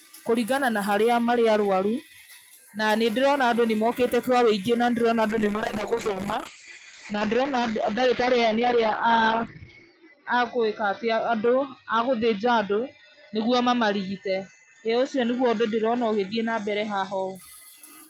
kũringana na harĩa marĩ arwaru na nĩ ndĩrona andũ nĩ mokĩte kwa woingĩ na nĩ ndĩrona andũ nĩ marenda gũthoma na ndĩrona ndagĩtarĩ aya nĩ atĩ a gwĩka atĩ andũ, a gũthĩnja andũ nĩguo mamarigite, ĩĩ ũcio nĩguo ũndũ ũrĩa ndĩrona ũgĩthiĩ na mbere haha ũũ.